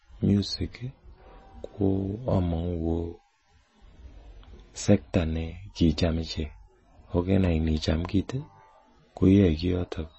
amang'uu sector kocham icheket en icham kit iyae Kioto